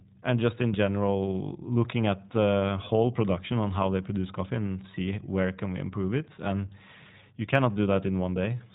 and just in general, looking at the whole production on how they produce coffee and see where can we improve it. And you cannot do that in one day,